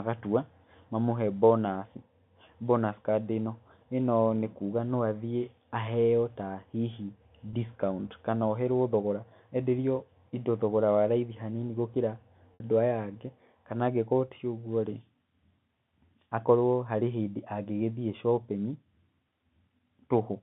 magatua mamũhe bonus card ĩno. ĩno nĩ kuga atĩ no athiĩ aheo ta hihi discount kana oherwo thogora enderio indo thogora wa raithi hanini gũkĩra andũ aya angĩ. Kana angĩkorwo ti ũguo rĩ, akorwo harĩ hĩndĩ angĩgĩthiĩ shopping tũhũ